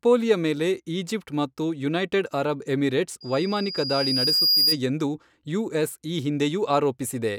ಟ್ರಿಪೋಲಿಯ ಮೇಲೆ ಈಜಿಪ್ಟ್ ಮತ್ತು United Arab Emirates ವೈಮಾನಿಕ ದಾಳಿ ನಡೆಸುತ್ತಿದೆ ಎಂದು ಯುಎಸ್ ಈ ಹಿಂದೆಯೂ ಆರೋಪಿಸಿದೆ.